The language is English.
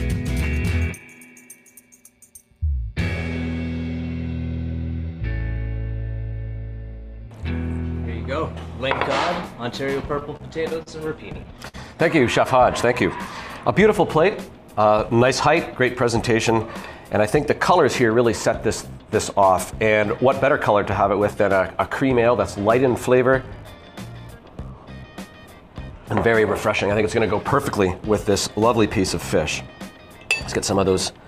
go. Lake Ontario purple potatoes, and rapini. Thank you, Chef Hodge. Thank you. A beautiful plate, uh, nice height, great presentation. And I think the colors here really set this, this off. And what better color to have it with than a, a cream ale that's light in flavor and very refreshing. I think it's gonna go perfectly with this lovely piece of fish. Let's get some of those